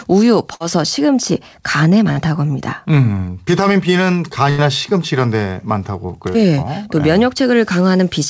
우유, 버섯, 시금치, 간에 많다고 합니다. 음. 비타민 B는 간이나 시금치 이런 데 많다고 그래죠 예. 어, 또 네. 면역 체계를 강화하는